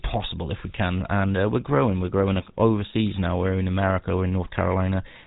possible if we can. And uh, we're growing. We're growing overseas now. We're in America. We're in North Carolina.